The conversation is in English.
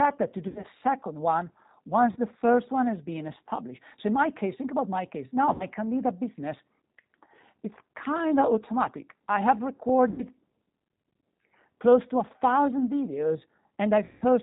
better to do the second one once the first one has been established. So in my case, think about my case. Now, Candida business, it's kind of automatic. I have recorded close to a thousand videos and I've posted